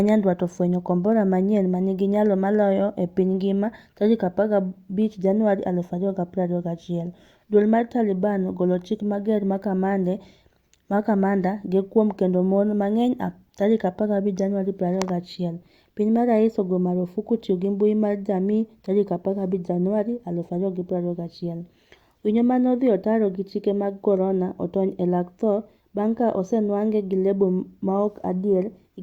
Manyandwat ofwenyo kombora manyien manigi nyalo moloyo e piny ngima' 15 Januari 2021 Duol mar Taliban ogolo chik mager ne kamanda ge kuom kendo mon mang'eny 15 Januari 2021 Piny ma rais ogo marufuku tiyo gi mbui mar jamii 15 Januari 2021 Winyo mane odhi ataro gi chike mag korona otony e lak tho bang' ka osenwang'e gi lebo maok adier